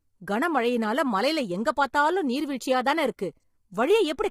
கனமழையினால, மலையில எங்க பாத்தாலும் நீர் வீழ்ச்சியாதான இருக்கு... வழியை எப்டி